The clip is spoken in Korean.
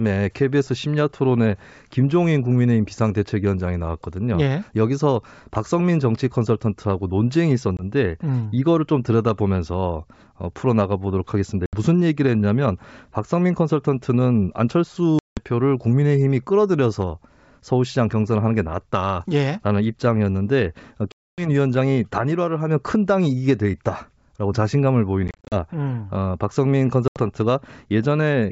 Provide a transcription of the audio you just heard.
밤에 KBS 심야 토론에 김종인 국민의힘 비상대책위원장이 나왔거든요. 예. 여기서 박성민 정치 컨설턴트하고 논쟁이 있었는데 음. 이거를 좀 들여다보면서 어, 풀어나가 보도록 하겠습니다. 무슨 얘기를 했냐면 박성민 컨설턴트는 안철수 대표를 국민의힘이 끌어들여서 서울시장 경선을 하는 게 낫다라는 예. 입장이었는데 어, 위원장이 단일화를 하면 큰 당이 이기게 돼 있다. 라고 자신감을 보이니까 음. 어, 박성민 컨설턴트가 예전에